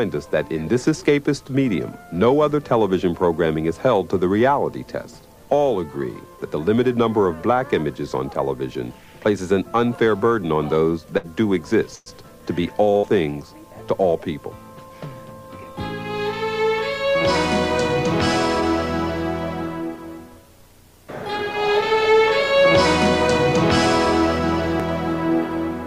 us that in this escapist medium, no other television programming is held to the reality test. All agree that the limited number of black images on television places an unfair burden on those that do exist to be all things to all people.